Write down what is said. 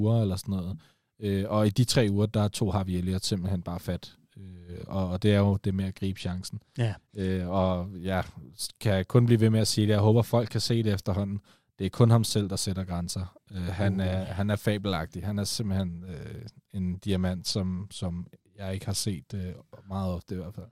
uger eller sådan noget, Øh, og i de tre uger, der tog Harvey Elliott simpelthen bare fat. Øh, og, og det er jo det med at gribe chancen. Ja. Øh, og jeg kan kun blive ved med at sige det. Jeg håber, folk kan se det efterhånden. Det er kun ham selv, der sætter grænser. Øh, han, uh. er, han er fabelagtig. Han er simpelthen øh, en diamant, som, som jeg ikke har set øh, meget ofte i hvert fald.